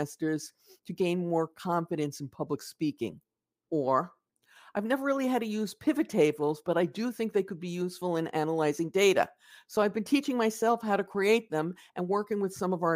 to gain more confidence in public speaking. Or, I've never really had to use pivot tables, but I do think they could be useful in analyzing data. So I've been teaching myself how to create them and working with some of our